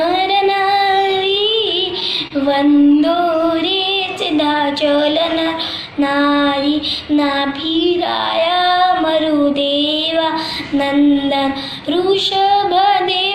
नर नारी वंदो रे सीधा चल नर नारी ना भी राया नंदन ऋषभदेवसुखकारी